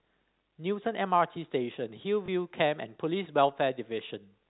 Newton M R T Station Hillview Camp and Police Welfare Division